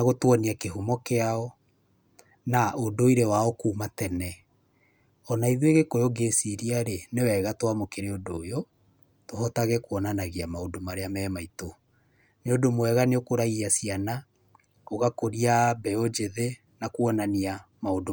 gũtũonia kĩhũmo kĩao na ũndũire wao kuuma tene. Ona ithuĩ gĩkũyũ ngĩciria rĩ nĩ wega twamũkĩre ũndũ ũyũ tũhotage kwonanagia maũndũ marĩa memaitũ. Nĩ ũndũ mwega nĩ ũkũragia ciana, ũgakũrĩa mbeũ njĩthĩ na kwonania maũndũ